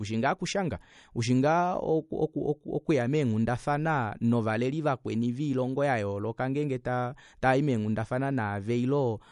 ushi ngaa okushanga ushingaa oku oku okuya meenghundafana novaleli vakweni viilongo yayooloka ngenge tayi meenghundafana naave ilo